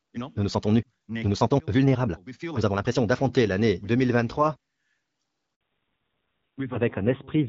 nous nous sentons nus. Nous nous sentons vulnérables. Nous avons l'impression d'affronter l'année 2023 avec un esprit